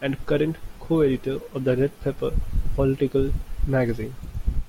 and current co-editor of the "Red Pepper" political magazine.